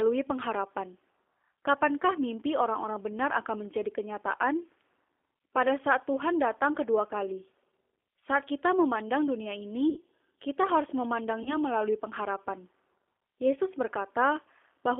pengharapan. Kapankah mimpi orang-orang benar akan menjadi kenyataan? Pada saat Tuhan datang kedua kali. Saat kita memandang dunia ini, kita harus memandangnya melalui pengharapan. Yesus berkata bahwa